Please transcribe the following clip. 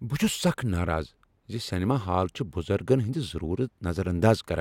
بہٕ چھس سخ ناراض ز سینما ہال چھ بُزرگن ہندۍ ضرورت نظر انداز کران۔